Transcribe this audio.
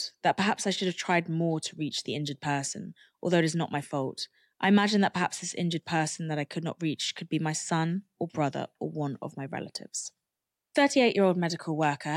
that perhaps I should have tried more to reach the injured person, although it is not my fault. I imagine that perhaps this injured person that I could not reach could be my son or brother or one of my relatives. 38 year old medical worker